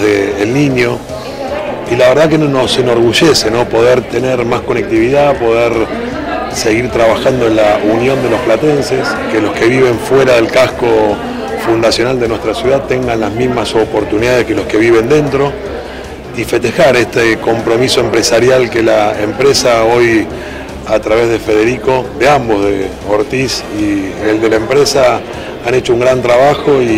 del niño. Y la verdad que nos enorgullece ¿no? poder tener más conectividad, poder seguir trabajando en la unión de los platenses, que los que viven fuera del casco fundacional de nuestra ciudad tengan las mismas oportunidades que los que viven dentro y festejar este compromiso empresarial que la empresa hoy a través de Federico, de ambos, de Ortiz y el de la empresa, han hecho un gran trabajo y,